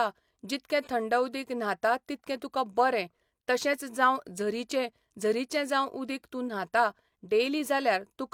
जितके थंड उदीक न्हातां तितके तुका बरें तशेंच जांव झरीचे झरीचे जाव उदीक तूं न्हातां डेली जाल्यार तुका